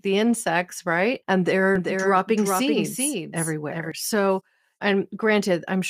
the insects, right? And they're dropping seeds everywhere. So, and granted, I'm